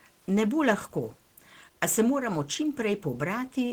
Ne bo lahko, a se moramo čim prej pobrati